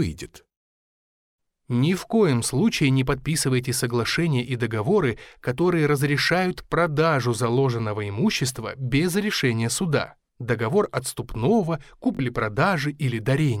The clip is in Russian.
выйдет. Ни в коем случае не подписывайте соглашения и договоры, которые разрешают продажу заложенного имущества без решения суда, договор отступного, купли-продажи или дарения.